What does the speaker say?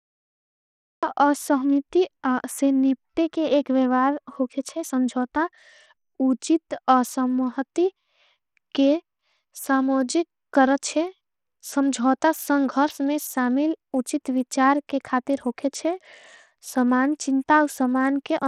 असहमिति से निप्ते के एक विवार होके छे। सम्झोता उचित असमोहति के सामोजिक करच छे। सम्झोता संघर्स में सामेल उचित विचार के खातिर होके। छे समान चिंताओं समान के